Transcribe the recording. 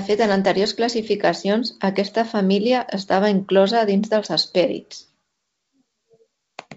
fet, en anteriors classificacions aquesta família estava inclosa dins dels hespèrids.